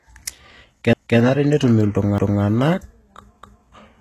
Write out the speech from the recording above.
Kenare netum iltung'anak oramatiei le